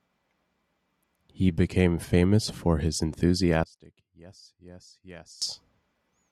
He became famous for his enthusiastic Yes, yes, yes!